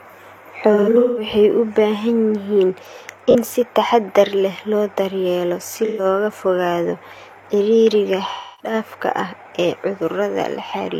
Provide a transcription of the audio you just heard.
Xooluhu waxay u baahan yihiin in si taxadar leh loo daryeelo si looga fogaado cidhiidhiga dhaafka ah ee cudurada la xiriira.